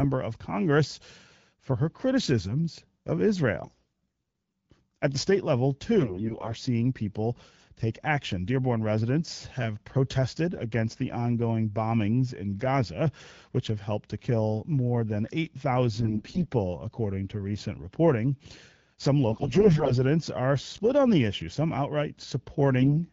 member of Congress for her criticisms of Israel. At the state level, too, you are seeing people take action. Dearborn residents have protested against the ongoing bombings in Gaza, which have helped to kill more than 8,000 people, according to recent reporting. Some local Jewish residents are split on the issue, some outright supporting